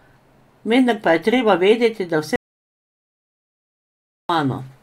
Vendar pa je treba vedeti, da vse nepričakovano.